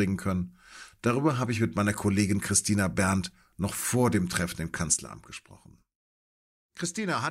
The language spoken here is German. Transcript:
können. Darüber habe ich mit meiner Kollegin Christina Berndt noch vor dem Treffen im Kanzleramt gesprochen. Christina, hat